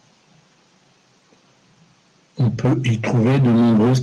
On peut y trouver de nombreuses